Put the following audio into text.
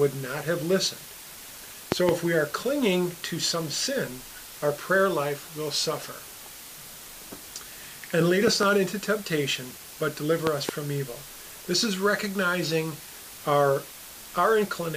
would not have listened. So if we are clinging to some sin, our prayer life will suffer. And lead us not into temptation, but deliver us from evil. This is recognizing our, our inclination